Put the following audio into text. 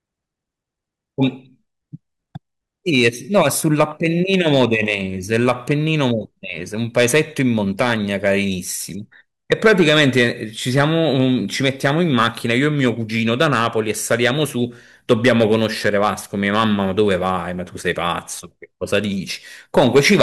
Com- Sì, è- no, è sull'Appennino modenese, l'Appennino modenese, un paesetto in montagna carinissimo. E praticamente eh, ci siamo, um, ci mettiamo in macchina, io e mio cugino da Napoli e saliamo su, dobbiamo conoscere Vasco. Mia mamma, ma dove vai? Ma tu sei pazzo, che cosa dici? Comunque ci